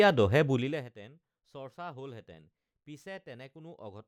দহে বুলিলেহেঁতেন চৰ্চা হলহেঁতেন পিছে তেনে কোনো অঘটন